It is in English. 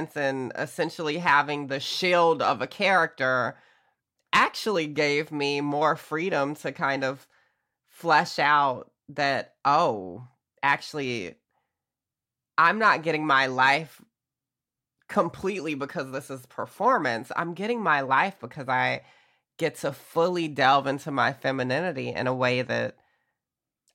and essentially having the shield of a character actually gave me more freedom to kind of flesh out that, oh, actually, I'm not getting my life completely because this is performance. I'm getting my life because I get to fully delve into my femininity in a way that